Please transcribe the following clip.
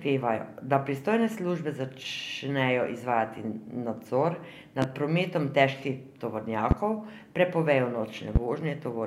zahtevajo, da pristojne službe začnejo izvajati nadzor nad prometom težkih tovornjakov, prepovejo nočne vožnje